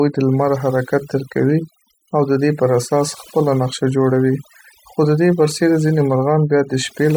د لمر حرکت درک کوي او د دې پر اساس خپله نقشه جوړوي. خو د دې برسیره ځیني مرغان بیا دشپی